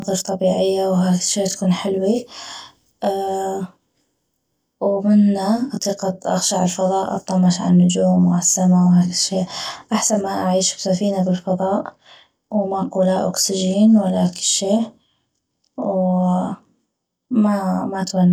طبيعية وهكذ شي تكون حلوي ومنا اطيق اغشع الفظاء واطمش عل نجوم والسما هكذ شي احسن ما اعيش بسفينة بالفظاء وماكو لا اوكسجين ولا كشي وما تونس